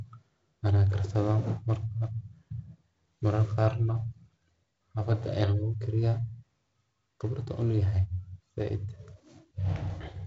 . Maran karsadha oo maraka qarna xafada ayaa lagu kariyaa ,khibraad wan u leyahay zaid.